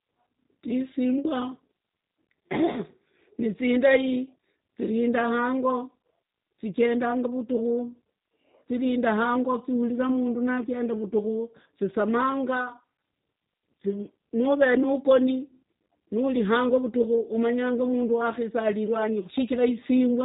Zisimbwa, nizindai hango, zijendanga vutuku, zirinda hango zichurira mundu najenda vutuku zisamanga. nuvere nuugoni nuve hango vutukhu umanyanga za mundu arii irwangi ii. shichira isimbwa